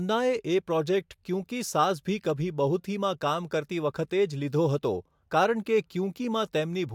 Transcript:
તન્નાએ એ પ્રોજેક્ટ 'ક્યૂંકી સાસ ભી કભી બહુ થી'માં કામ કરતી વખતે જ લીધો હતો કારણ કે 'ક્યૂંકી..' માં તેમની